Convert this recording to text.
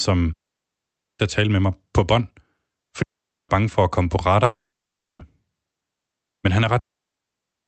som til at tale med mig på bånd, fordi bange for at komme på radaren Men han er ret